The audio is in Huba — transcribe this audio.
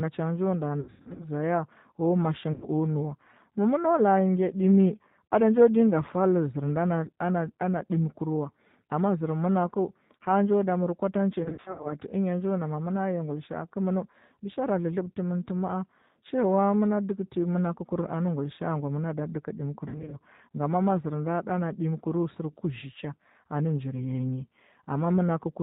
na cha nge njo nela na se nge za ya o mashi ngani ma meno la gya dimi ada njo ɗinga fal zer nda na dimi kur wa amma zer menakeu har njo da mer kwatanci na cha gwa ati enya njo na ma mi na ya guilisha’a kumu bishara lelebtemin ti ne cewa mena deketenyi menakekur ane guilishaa ngamana da deke dimikur ne mi wa ngama ma zer na ɗa na dimikuru shir kuzhi cha ane njir ya yi amma menakuru